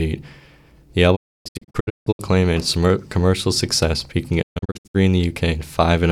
The album released to critical acclaim and commercial success, peaking at number 3 in the UK and 5 in